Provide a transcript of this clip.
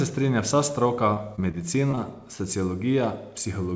se strinja vsa stroka, medicina, sociologija, psihologija,